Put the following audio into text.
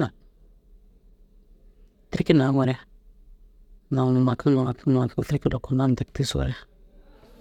nak tirki naŋoore tikiro nandig tigisoore